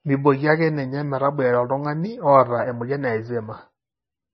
mibooki ake ninye metaboitare oltungani oata emoyian e -Alzheimers